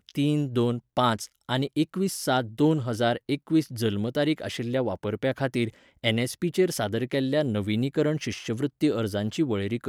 तीन दोन पांच आनी एकवीस सात दोन हजार एकवीस जल्म तारीखआशिल्ल्या वापरप्या खातीर एनएसपी चेर सादर केल्ल्या नविनीकरण शिश्यवृत्ती अर्जांची वळेरी कर